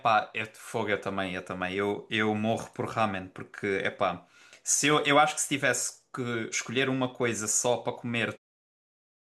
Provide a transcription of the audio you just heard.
epá, é de fogo eu também, eu também. Eu eu morro por ramen porque epá, se eu eu acho que se tivesse que escolher uma coisa só para comer todos os dias e até